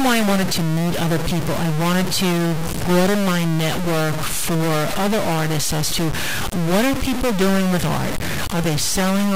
why I wanted to meet other people, I wanted to broaden my network for other artists as to what are people doing with art? Are they selling